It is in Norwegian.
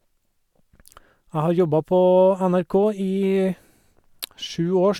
Jeg har jobba på NRK i sju år